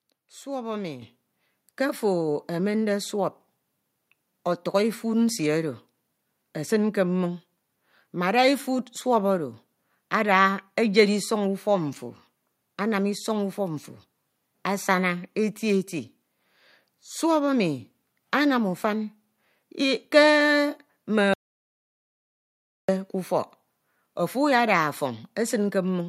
suọp emi ke ofo emende suọp ọtuk efuud nsie oro etin ke mneñ mmada efuud oro eyed isoñ mfo anam isoñ ufok mfo asona eti eti suọp emi anam ugan ke mme enumde ke ufọk ofo wyeda ọfọñ esm ke mmoñ